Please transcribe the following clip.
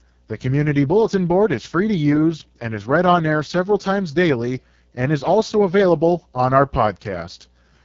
The Community Bulletin Board is free to use and is read on air several times daily and is also available on our podcast.